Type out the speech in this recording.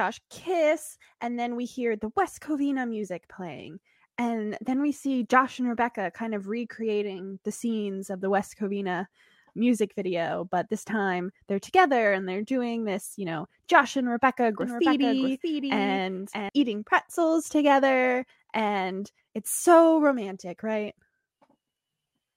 Josh kiss. And then we hear the West Covina music playing. And then we see Josh and Rebecca kind of recreating the scenes of the West Covina music video, but this time they're together and they're doing this, you know, Josh and Rebecca graffiti and eating pretzels together. And it's so romantic, right?